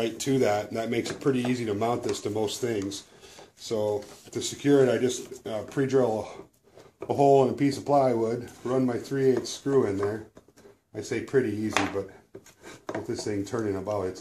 right to that, and that makes it pretty easy to mount this to most things. So to secure it, I just uh, pre-drill a hole in a piece of plywood, run my 3 8 screw in there. I say pretty easy, but with this thing turning about, it's